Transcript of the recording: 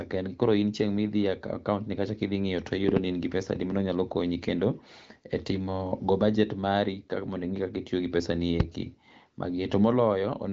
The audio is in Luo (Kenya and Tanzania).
kendgi koro in chieng ma idhi e akaunt kacha ki idhi ng'iyo ti iyudo ni in gi pesa di.mano nyalo konyo kendo e timo go bajet mari mondo ing'i kaka itiyo gi pesa ni eki to moloyo onego